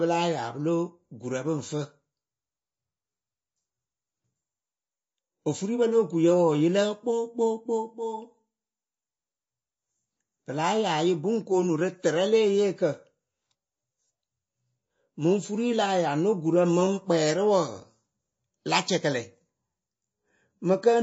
pɨ láa ya pɨlo gurǝ pɨŋ fɨ? ofuripǝ lo okuyǝ wɔɔ yɨ lǝ kpookpo kpookpo pɨ láa yayɨ pɨŋ koonu rɨ tɨrɛ le eyeekǝ. Mɨŋ furi láa ya nö gurǝ mɨŋ kpɛrɨ wɔɔ, la cɛkɛlɛ. mɨkǝ